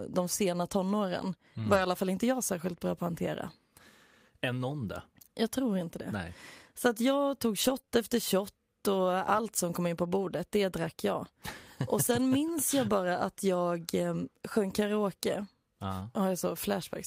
de sena tonåren mm. var i alla fall inte jag särskilt bra på att hantera. Är någon det? Jag tror inte det. Nej. Så att jag tog shot efter shot och allt som kom in på bordet, det drack jag. Och sen minns jag bara att jag eh, sjöng karaoke. Ja. Har jag så flashbacks